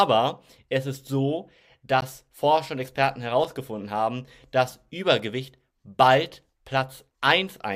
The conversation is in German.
Aber es ist so, dass Forscher und Experten herausgefunden haben, dass Übergewicht bald Platz 1